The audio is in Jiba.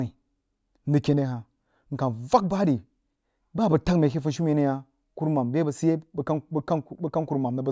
mai nrig ken rehah nkah vak bəg ri ba bəg tag nəng keh funishumen hah kununam beh abəg sid yei, bəg kano kuruman rig bəg